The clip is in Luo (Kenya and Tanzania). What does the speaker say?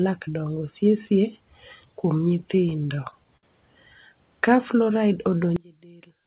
malak dongo, sie sie kuom nyithindo. Ka flouride odonj e del